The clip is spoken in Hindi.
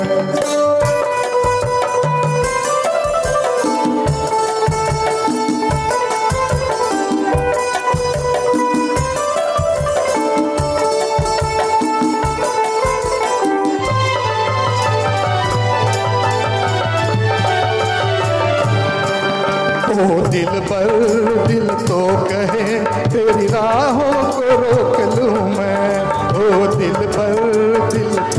वो दिल पर दिल तो कहे तेरी राहों को रोक लूँ मैं वो दिल पर दिल